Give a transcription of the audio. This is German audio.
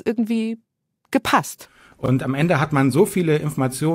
irgendwie gepasst. Und am Ende hat man so viele Informationen